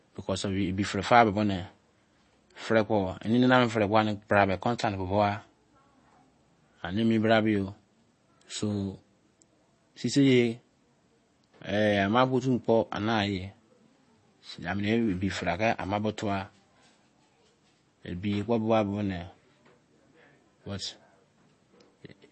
because ebi fere fa fere fa emi emi bra beh sisi ye ena bota kpo enai ye, ebi fere bo ke ama ma tua ebi ye kpo bo